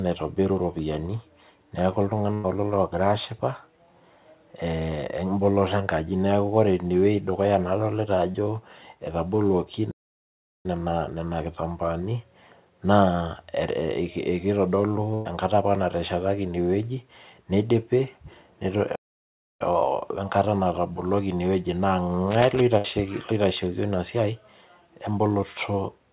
naitobiru iropiani neeku iltung'ana kulo kogira ashipa eboloto enkaji neeku ore dukuya adolita ajo etabuoloki nena kitambaa ni naa kitodolu enkata apa nateshetaki ineweji nidipi wee nkata nataboloki ineweji naa ing'e loitasheki duo ina siai eboloto